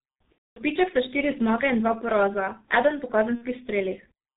Izkupiček so štiri zmage in dva poraza, eden po kazenskih strelih.